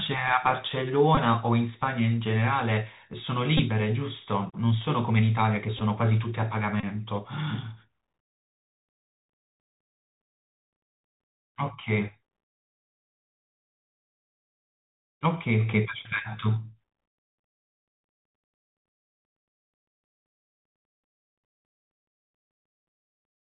a Barcellona o in Spagna in generale sono libere, giusto? Non sono come in Italia che sono quasi tutte a pagamento. Ok, ok, ok, perfetto.